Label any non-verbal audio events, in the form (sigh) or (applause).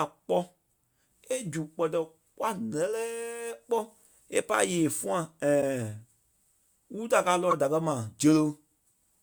kpɔ́ e zu gbɛtɛ kpɔ́ a ǹɛ́lɛɛɛ kpɔ́ a pa a yee-fũa (hesitation) wúru ta káa lɔɔ̂i da kɛ̀ ma zelɔɔ